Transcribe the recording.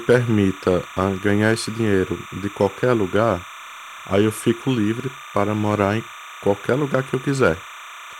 permita ah, ganhar esse dinheiro de qualquer lugar, aí eu fico livre para morar em qualquer lugar que eu quiser.